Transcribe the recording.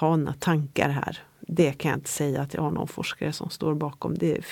tankar här. Det kan jag inte säga att jag har någon forskare som står bakom. Det